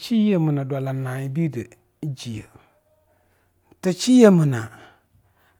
shiye mona dwalan na'a bide jiye, ta shiye mona